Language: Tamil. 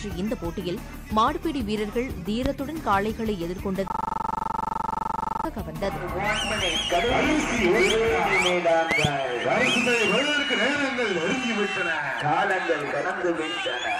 இந்த போட்டியில் மாடுபிடி வீரர்கள் தீரத்துடன் காளைகளை எதிர்கொண்டது கவர்ந்தது